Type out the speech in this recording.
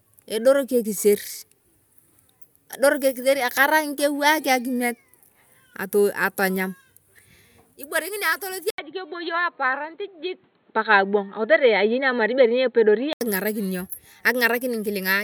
edorok ekiser edook ekiser ekarung ewaak akimiet atanyam ibore ngini atolisia ayong jik eboiyoo aparaanit jik mpaka chiang kotere ayeni ayong atamar iboree ni epedori akingarakin nyoo akingarakin ngkilinga